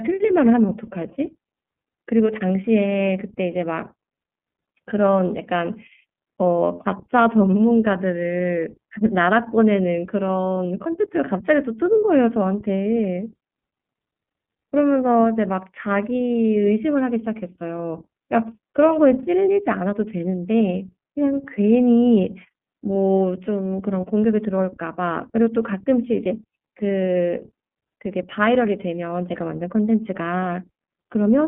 틀린 말을 하면 어떡하지? 그리고 당시에 그때 이제 막 그런 약간 어 가짜 전문가들을 나락 보내는 그런 컨텐츠가 갑자기 또 뜨는 거예요 저한테. 그러면서 이제 막 자기 의심을 하기 시작했어요. 야, 그런 거에 찔리지 않아도 되는데, 그냥 괜히 뭐 좀 그런 공격이 들어올까 봐. 그리고 또 가끔씩 이제 그, 그게 바이럴이 되면 제가 만든 컨텐츠가 그러면